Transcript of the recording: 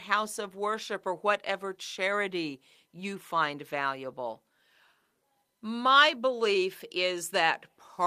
house of worship or whatever charity you find valuable. My belief is that part